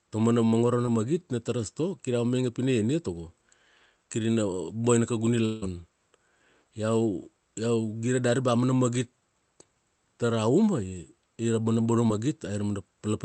ta umana mongoro na magit ni tara store kir iau mainge pi na ian ia tago, kir ina boina kaugu nilau. Iau, iau gire dari bea mana magit tara uma, ia ra mana bona magit aira mana palapakai